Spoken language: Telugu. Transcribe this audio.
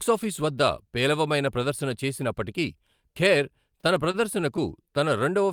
బాక్సాఫీస్ వద్ద పేలవమైన ప్రదర్శన చేసినప్పటికీ, ఖేర్ తన ప్రదర్శనకు తన రెండవ